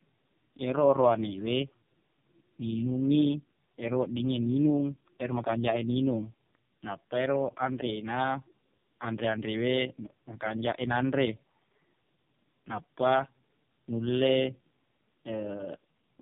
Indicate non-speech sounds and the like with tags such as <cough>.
<noise> ero orowane we minungngi ero weddingnge ninung ero makanjaq e ninung nappa ero anrena anre-anre we ma- makanjaq e nanre nappa nulle <hesitation>